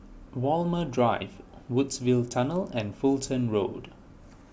Walmer Drive Woodsville Tunnel and Fulton Road